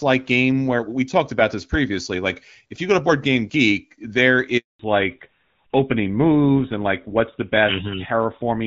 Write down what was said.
like game where we talked about this previously like if you go to board game geek there is like opening moves and like what's the best mm-hmm. terraforming